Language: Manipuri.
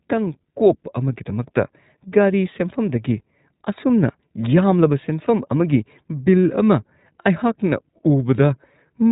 ꯈꯖꯤꯛꯇꯪ ꯀꯣꯞꯄ ꯑꯃꯒꯤꯗꯃꯛꯇ ꯒꯥꯔꯤ ꯁꯦꯝꯐꯝꯗꯒꯤ ꯑꯁꯨꯝꯅ ꯌꯥꯝꯂꯕ ꯁꯦꯟꯐꯝ ꯑꯃꯒꯤ ꯕꯤꯜ ꯑꯃ ꯑꯩꯍꯥꯛꯅ ꯎꯕꯗ